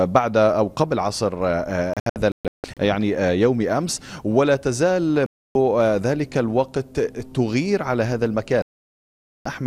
آه، بعد او قبل عصر هذا يعني يوم امس ولا تزال منذ ذلك الوقت تغير على هذا المكان احمد